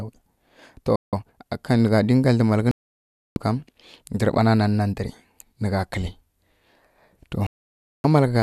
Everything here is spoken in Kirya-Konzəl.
duw a kan nǝ diga dlǝmaghǝ kam ngga ba na nǝ ndǝr malagha